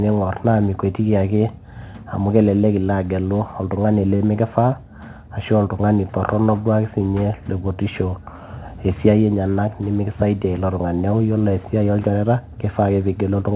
tening'orr naa mikwetiki ake agelu oltung'ani lemikifaa ashu oltung'ani torronok duo ake siinye loipotisho esiai enyenak nimikisaidia ilo tung'ani neeku ore esiai oolchoreta kifaa ake piigelu oltung'ani